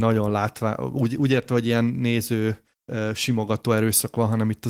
nagyon látvá, úgy, úgy értve, hogy ilyen néző simogató erőszak van, hanem itt